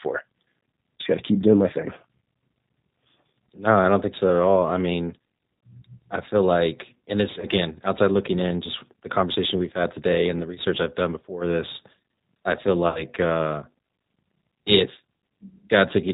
for. Just got to keep doing my thing. No, I don't think so at all. I mean, I feel like, and this again, outside looking in, just the conversation we've had today and the research I've done before this, I feel like uh, if God took you